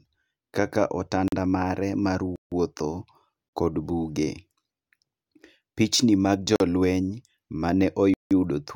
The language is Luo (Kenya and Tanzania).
kaka otanda mare mar wuotho, kod buge, pichnmi mag jolueny mane oyudo